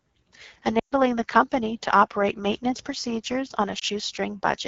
Enabling the company to operate maintenance procedures on a 'shoe string' budget.